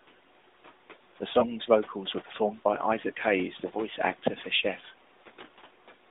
The song's vocals were performed by Isaac Hayes, the voice actor for Chef.